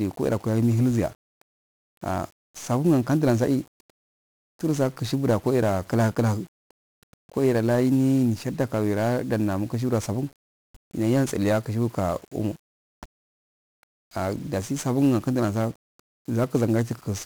kiurekaha mihilziya ah sabun ankandu lanza-e tarza kushibu koira kla-kla koira lami nishetta kawira lainni nukshi kubura sabun nayi ahan tsalle akushibuka umo ah dasi suibun ankundanasa zaku zandasa zakuzanga zubukul